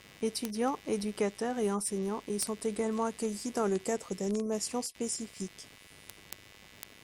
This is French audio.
Étudiants, éducateurs et enseignants y sont également accueillis dans le cadre d'animations spécifiques.